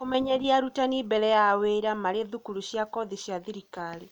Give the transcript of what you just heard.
Kũmenyeria arutani mbere ya wĩra marĩ thukuru cia korĩgi cia thirikari.